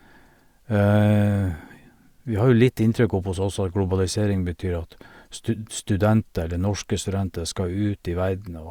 Vi har jo litt inntrykk oppe hos oss, og, at globalisering betyr at stud studenter eller norske studenter skal ut i verden og...